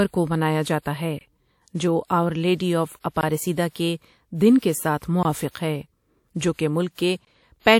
کو منایا جاتا ہے، جو آؤر لیڈی آف اپاریسیدا کے دن کے ساتھ موافق ہے، جو کہ ملک کے